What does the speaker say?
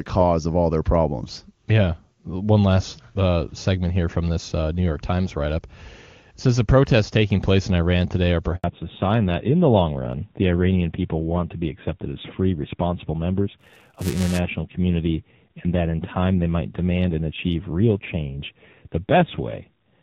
cause of all their problems. Yeah. One last uh, segment here from this uh, New York Times write up. It says the protests taking place in Iran today are perhaps a sign that, in the long run, the Iranian people want to be accepted as free, responsible members of the international community, and that in time they might demand and achieve real change. The best way